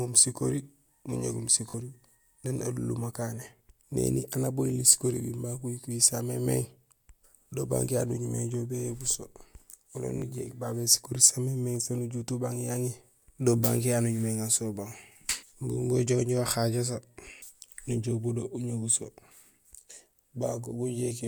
sikori; muñagum sikori miin alunlum akané. Néni aan aboñuli sikori ba kuhikuhi sa mémééŋ; do banque yayu nuñumé éjoow béyabul so; wala nujéék babé sikori samémééŋ saan ujut ubang yaŋi, do banque yayu nuñumé éŋa so ubang. Imbi ujoow jo uhajo so nujoow bodo uñagul so. Banque gujéék